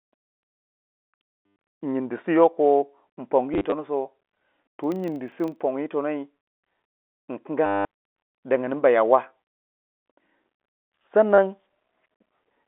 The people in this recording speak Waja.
nyindi su yoko mpongu itone so toh nyindi su mpongyi itono nkinga daganimi ba yauwa sannan